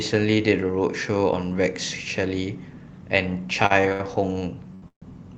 recently did A roadshow on Rex Shelley and Chai Hon